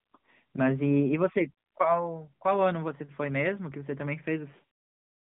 Mas e, e você? Qual qual ano você foi mesmo? Que você também fez o seu,